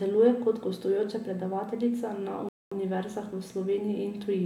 Deluje kot gostujoča predavateljica na univerzah v Sloveniji in tujini.